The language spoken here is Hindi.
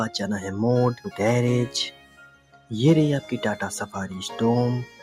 बाद जाना है मोड तो गैरेज ये रही आपकी टाटा सफारी स्टोम